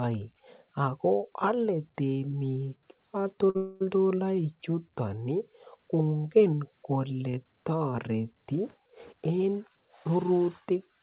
oko ole timik kotoldoloik chuton kongen kole chuton kotoreti en kerutikche